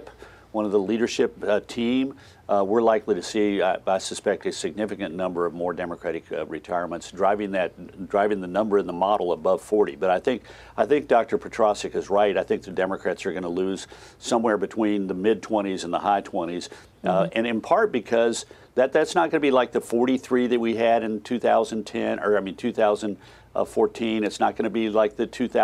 one of the leadership uh, team uh, we're likely to see, I, I, suspect, a significant number of more Democratic uh, retirements, driving that, driving the number in the model above 40. But I think, I think Dr. Petrocik is right. I think the Democrats are going to lose somewhere between the mid 20s and the high 20s, uh, mm-hmm. uh, and in part because that that's not going to be like the 43 that we had in 2010, or I mean 2000. Uh, 14. It's not going to be like the